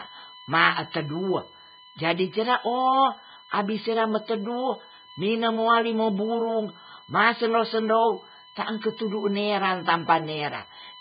matedu jadi jera o abis sela matedu minamualemo burung masendou-sendou taeng ku tedu nera tampan nera